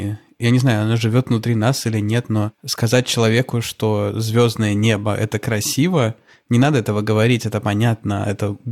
Я не знаю, она живет внутри нас или нет, но сказать человеку, что звездное небо это красиво, не надо этого говорить, это понятно, это